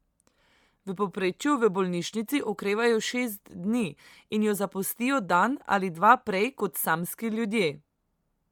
V povprečju v bolnišnici okrevajo šest dni in jo zapustijo dan ali dva prej kot samski ljudje.